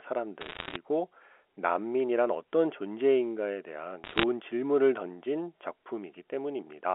사람들, 그리고 난민이란 어떤 존재인가에 대한 좋은 질문을 던진 작품이기 때문입니다.